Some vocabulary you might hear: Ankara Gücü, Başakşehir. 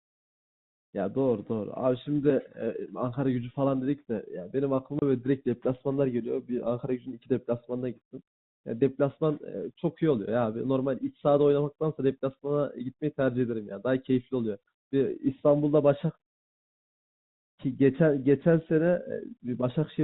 ya doğru doğru. Abi şimdi e, Ankara Gücü falan dedik de ya benim aklıma böyle direkt deplasmanlar geliyor. Bir Ankara Gücü'nün iki deplasmanına gittim. Ya deplasman e, çok iyi oluyor ya abi. Normal iç sahada oynamaktansa deplasmana gitmeyi tercih ederim ya. Daha keyifli oluyor. Bir İstanbul'da Başak ki geçen geçen sene e, bir Başakşehir